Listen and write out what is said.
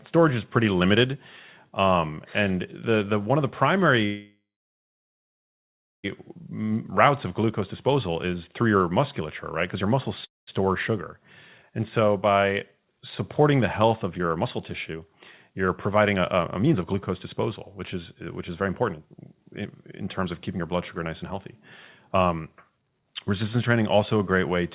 storage is pretty limited um, and the the one of the primary routes of glucose disposal is through your musculature, right? Because your muscles store sugar, and so by supporting the health of your muscle tissue, you're providing a, a means of glucose disposal, which is which is very important in, in terms of keeping your blood sugar nice and healthy. Um, resistance training also a great way